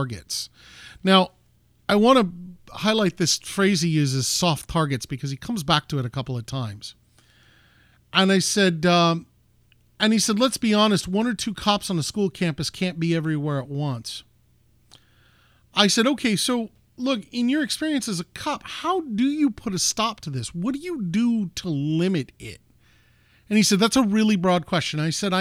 targets. Now, I want to highlight this phrase he uses, soft targets, because he comes back to it a couple of times. And I said, um, and he said, let's be honest, one or two cops on a school campus can't be everywhere at once. I said, okay, so look, in your experience as a cop, how do you put a stop to this? What do you do to limit it? And he said, that's a really broad question. I said, I